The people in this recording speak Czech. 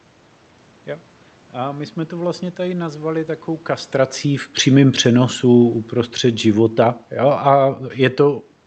Jo. A my jsme to vlastně tady nazvali takovou kastrací v přímém přenosu uprostřed života. Jo? A je to